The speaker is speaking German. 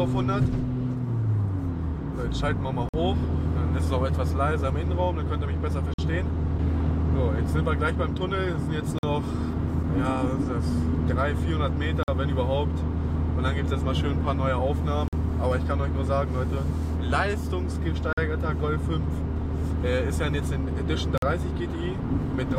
auf 100. So, jetzt schalten wir mal hoch, dann ist es auch etwas leiser im Innenraum, dann könnt ihr mich besser verstehen. So, jetzt sind wir gleich beim Tunnel, es sind jetzt noch ja, 300, 400 Meter, wenn überhaupt. Und dann gibt es jetzt mal schön ein paar neue Aufnahmen. Aber ich kann euch nur sagen, Leute, leistungsgesteigerter Golf 5 äh, ist ja jetzt in Edition 30 GTI mit